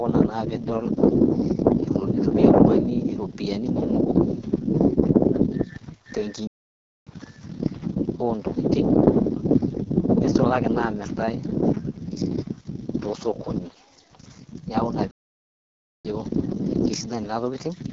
ina naa piidol elo nitumia oltung'ani iropiani kumok tenkinyiang'are ontokiting nisulaki namirtae tosokoni niaku ina ajo kisidan ina tokiting